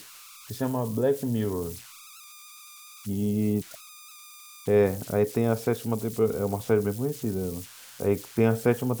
Se chama Black Mirror. E é, aí tem a sétima temporada. É uma série bem conhecida. ela. Aí tem a sétima